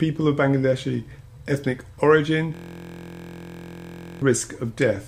people of Bangladeshi ethnic origin risk of death